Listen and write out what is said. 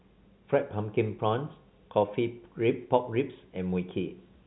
Fried Pumpkin Prawns coffee rib Pork Ribs and Mui Kee